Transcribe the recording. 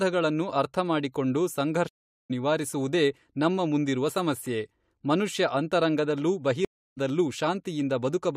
ಸಂಬಂಧಗಳನ್ನು ಅರ್ಥಮಾಡಿಕೊಂಡು ಸಂಘರ್ಷಗಳನ್ನು ನಿವಾರಿಸುವುದೇ ನಮ್ಮ ಮುಂದಿರುವ ಸಮಸ್ಯೆ. ಮನುಷ್ಯ ಅಂತರಂಗದಲ್ಲೂ ಬಹಿರಂಗದಲ್ಲೂ ಶಾಂತಿಯಿಂದ ಬದುಕಬಲ್ಲನೆ